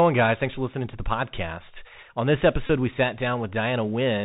going, guys? Thanks for listening to the podcast. On this episode, we sat down with Diana Wynn,